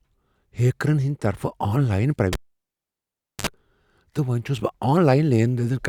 ہیکرن ہنٛد طرفہٕ online privacy تہٕ وۄنۍ چھس بہٕ آن لاین لین دین